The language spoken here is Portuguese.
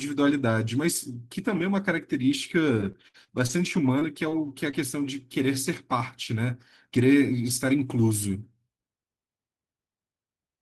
individualidade, mas que também é uma característica bastante humana, que é o que é a questão de querer ser parte, né? Querer estar incluso.